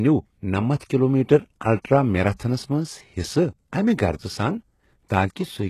نِیو نَمتھ kilometre ultra marathons منٛز حصہٕ اَمِہ غرضہٕ سان تاکہ سُہ